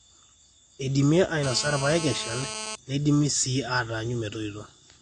eidimi ainosa irpaek eshal neidimi sii aataanyu metoito